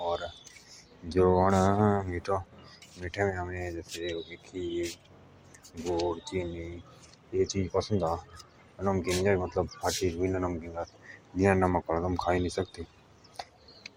ओर मिठे मुझ आमे एजों खोउ जसो खीर गुड़ चीने। एजे चीज पसंद आअ ओर नमक का भी एजो अ कि बिना नमक को त खाए ही ना सकि